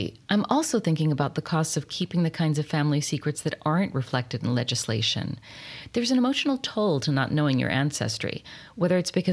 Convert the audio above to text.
I'm also thinking about the costs of keeping the kinds of family secrets that aren't reflected in legislation. There's an emotional toll to not knowing your ancestry, whether it's because